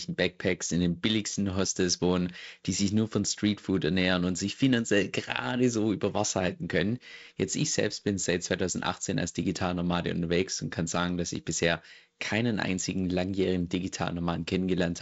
Backpacks in den billigsten Hostels wohnen, die sich nur von Streetfood ernähren und sich finanziell gerade so über Wasser halten können. Jetzt ich selbst bin seit 2018 als Digitalnomade unterwegs und kann sagen, dass ich bisher keinen einzigen langjährigen digitalen Nomaden kennengelernt